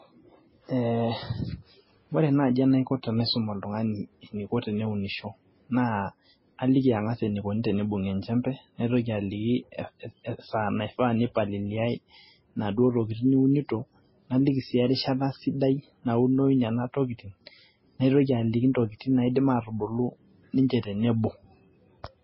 ee ore naaji enaiko tenaisum oltungani eniko teneunisho, naa aliki ang'as eneikoni teneibung'i enchempe, naitoki aliki esaa naifaa nipaliliae inaduoo tokitin niunito, naliki sii erishata sidai naunoi nena tokitin. naitoki aliki intokitin naidim aatubulu ninche tenebo.